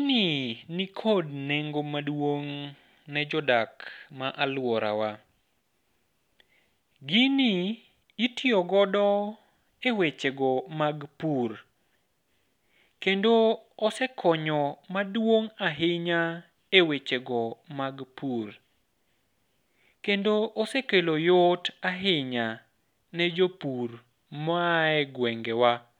Gini nikod nengo maduong' ne jodak ma aluorawa. Gini itiyo godo e wechego mag pur. Kendo osekonyo maduong' ahinya e wechego mag pur. Kendo osekelo yot ahinya ne jopur maaye gwengewa.